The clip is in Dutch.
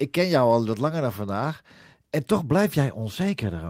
ik ken jou al dat langer dan vandaag. En toch blijf jij onzeker